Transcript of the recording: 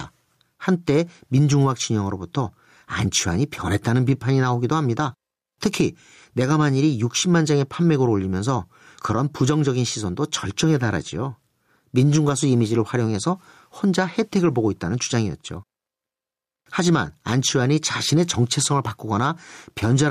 한때 민중음악 진영으로부터 안치환이 변했다는 비판이 나오기도 합니다. 특히 내가 만일이 60만 장의 판매고를 올리면서 그런 부정적인 시선도 절정에 달하지요. 민중가수 이미지를 활용해서 혼자 혜택을 보고 있다는 주장이었죠. 하지만 안치환이 자신의 정체성을 바꾸거나 변절한